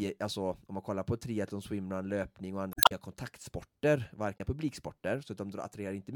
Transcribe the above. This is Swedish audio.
I, alltså, om man kollar på triathlon, swimrun, löpning och andra inga kontaktsporter, varken, inga publiksporter, så de attraherar inte